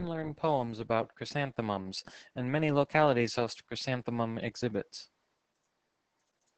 learn poems about chrysanthemums, and many localities host chrysanthemum exhibits.